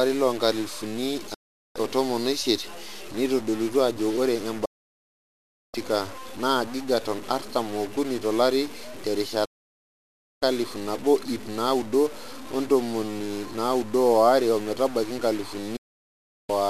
loonkalifuni otomon oisiet neitodolua ajo ore embarafu Antarctica naa gigatons artam ookuni tolari terishata lenkalifu nabo iip naaudo ontotmoni naaudo oare ometabaiki nkaifuni